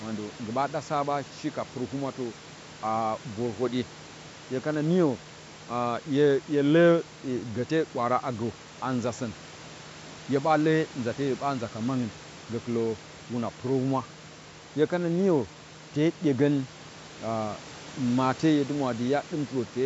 nggi ɓa, ɗasa ɓa shi ka pɨr humwatə, a vor rhwoɗye, hye kana niyo, a hye le gəte ɓwaara a gəa nza sən, hye ɓa le nzate hye ɓa, nza ka manə, gəkɨlə hwuna pɨrə humwa, hye kana niyo, te ɗyegə, a mate hye dɨ mwa ati hya dɨm tɨrə, te